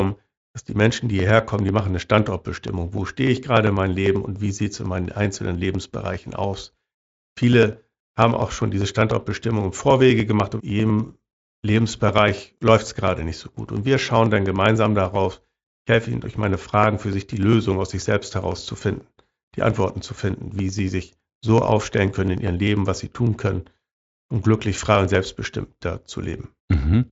dass die Menschen, die hierher kommen, die machen eine Standortbestimmung. Wo stehe ich gerade in meinem Leben und wie sieht es in meinen einzelnen Lebensbereichen aus? Viele haben auch schon diese Standortbestimmung im Vorwege gemacht und jedem Lebensbereich läuft es gerade nicht so gut. Und wir schauen dann gemeinsam darauf, ich helfe Ihnen durch meine Fragen für sich die Lösung aus sich selbst herauszufinden, die Antworten zu finden, wie Sie sich so aufstellen können in Ihrem Leben, was Sie tun können, um glücklich, frei und selbstbestimmter zu leben. Mhm.